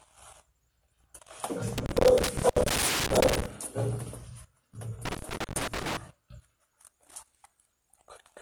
Thank you.